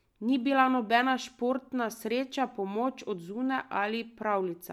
Ni bila nobena športna sreča, pomoč od zunaj ali pravljica.